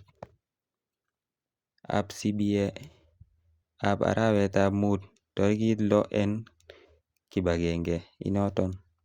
mornetab CBA eb arawetab mut torigit loo en kibagenge inoton.